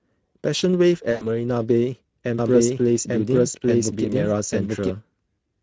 Passion Wave at Marina Bay Empress Place Building and Bukit Merah Central